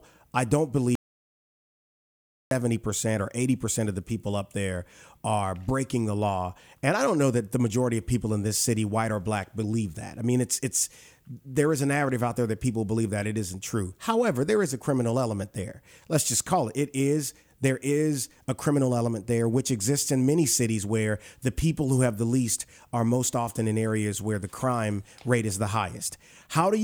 I don't believe 70% or 80% of the people up there are breaking the law. And I don't know that the majority of people in this city, white or black, believe that. I mean, it's it's there is a narrative out there that people believe that it isn't true. However, there is a criminal element there. Let's just call it. It is there is a criminal element there, which exists in many cities where the people who have the least are most often in areas where the crime rate is the highest. How do